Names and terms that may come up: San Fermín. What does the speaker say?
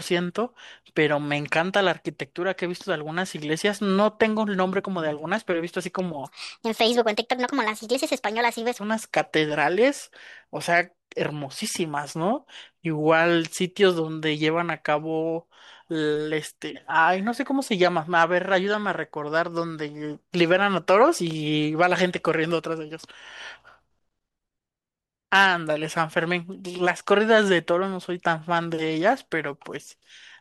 ciento pero me encanta la arquitectura que he visto de algunas iglesias, no tengo el nombre como de algunas, pero he visto así como en Facebook o en TikTok, ¿no? Como las iglesias españolas, y ves unas catedrales, o sea, hermosísimas, ¿no? Igual sitios donde llevan a cabo, el, este, ay, no sé cómo se llama, a ver, ayúdame a recordar donde liberan a toros y va la gente corriendo atrás de ellos. Ándale, San Fermín. Las corridas de toro no soy tan fan de ellas, pero pues